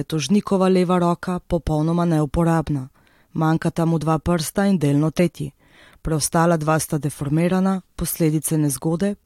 tožnikova leva roka popolnoma neuporabna, manjkata mu dva prsta in delno tretji, preostala dva sta deformirana, posledice nezgode